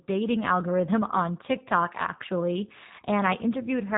dating algorithm on TikTok, actually. And I interviewed her